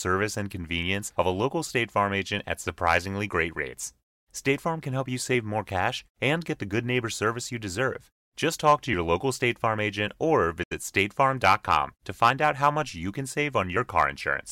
service and convenience of a local State Farm agent at surprisingly great rates. State Farm can help you save more cash and get the good neighbor service you deserve. Just talk to your local State Farm agent or visit statefarm.com to find out how much you can save on your car insurance.